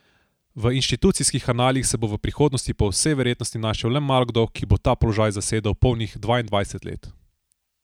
V inštitutskih analih se bo v prihodnosti po vsej verjetnosti našel le malokdo, ki bo ta položaj zasedal polnih dvaindvajset let.